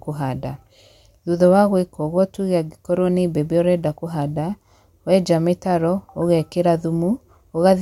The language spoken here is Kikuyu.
kũhanda. Thutha wa gwĩka ũguo tuge angĩkorwo nĩ mbembe ũrenda kũhanda, wenja mĩtaro, ũgekĩra thumu, ũgathiĩ